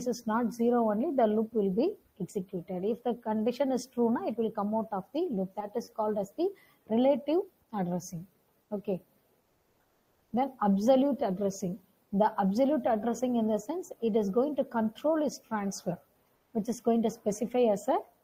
is not zero only, the loop will be executed. If the condition is true, na, it will come out of the loop. That is called as the relative addressing. Okay. Then absolute addressing. The absolute addressing in the sense it is going to control its transfer, which is going to specify as a